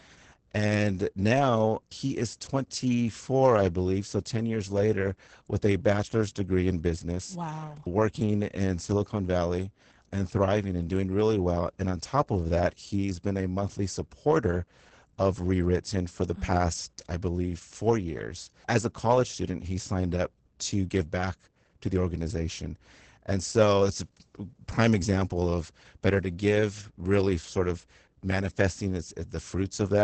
And now he is 24, I believe, so 10 years later, with a bachelor's degree in business. Wow. Working in Silicon Valley and thriving and doing really well. And on top of that, he's been a monthly supporter of Rewritten for the uh-huh. past, I believe, four years. As a college student, he signed up to give back to the organization. And so it's a prime example of better to give, really sort of manifesting its, the fruits of that.